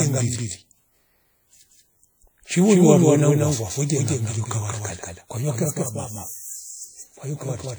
kejenga mbiri shuu mwaru wena ngwafu hujenga mbiri ukawa rikala kwayua kef mwamaf kwayu kwa